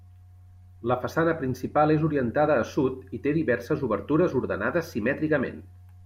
La façana principal és orientada a sud i té diverses obertures ordenades simètricament.